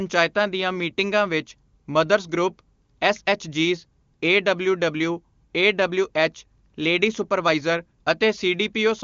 ਪੰਚਾਇਤਾਂ ਦੀਆਂ ਮੀਟਿੰਗਾਂ ਵਿੱਚ ਮਦਰਜ਼ ਗਰੁੱਪ, ਐੱਸਐੱਚਜੀਜ਼, ਏਡਬਲਿਊਡਬਲਿਊ, ਏਡਬਲਿਊਐੱਚ, ਲੇਡੀ ਸੁਪਰਵਾਈਜ਼ਰ ਅਤੇ ਸੀਡੀਪੀਓ